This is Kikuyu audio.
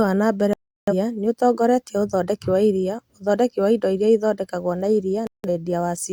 wa na mbere iria nĩũtongoretie ũthondeki wa iria, ũthondeki wa indo irĩa ithondekagwo na iria wendia wacio.